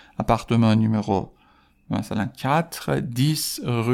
اپارتمان نمره مثلا 4 10 رو